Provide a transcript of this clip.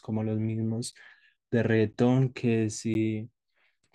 como los mismos de reggaetón, que sí,